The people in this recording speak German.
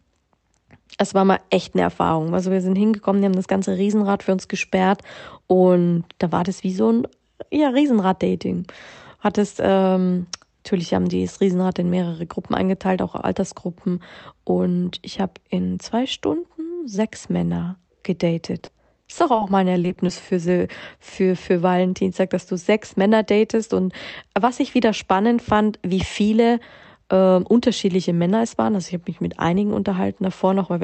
es war mal echt eine Erfahrung. Also wir sind hingekommen, die haben das ganze Riesenrad für uns gesperrt und da war das wie so ein ja, Riesenrad-Dating. Hattest, ähm, natürlich haben die das Riesenrad in mehrere Gruppen eingeteilt, auch Altersgruppen. Und ich habe in zwei Stunden sechs Männer gedatet. Ist doch auch mal ein Erlebnis für, für, für Valentinstag, dass du sechs Männer datest. Und was ich wieder spannend fand, wie viele äh, unterschiedliche Männer es waren. Also ich habe mich mit einigen unterhalten davor noch, weil wir